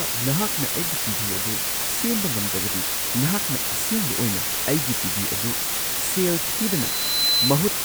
ꯅꯍꯥꯛꯅ ꯑꯩꯒꯤ T. V. ꯑꯗꯨ ꯁꯦꯝꯕ ꯉꯝꯗ꯭ꯔꯕꯗꯤ ꯅꯍꯥꯛꯅ ꯑꯁꯦꯡꯕ ꯑꯣꯏꯅ ꯑꯩꯒꯤ ꯇꯤ. ꯚꯤ. ꯑꯗꯨ ꯁꯦꯜ ꯊꯤꯗꯅ ꯃꯍꯨꯠ